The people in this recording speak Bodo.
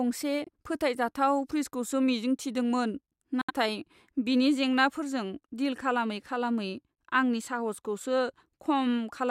गंसे फोथायजाथाव फ्रिजखौसो मिजिं थिदोंमोन, नाथाय बेनि जेंनाफोरजों डिल खालामै खालामै आंनि साहसखौसो खम